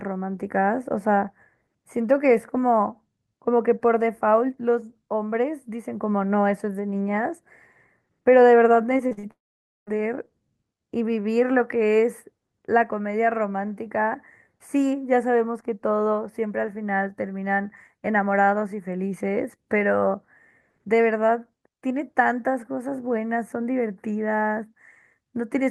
románticas. O sea, siento que es como, como que por default los hombres dicen como no, eso es de niñas. pero de verdad necesitas entender y vivir lo que es la comedia romántica. Sí, ya sabemos que todo siempre al final terminan enamorados y felices, pero de verdad tiene tantas cosas buenas, son divertidas, no tienes